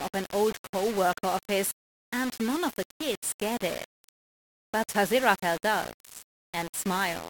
of an old co worker of his, and none of the kids get it. But Aziraphale does, and smiles.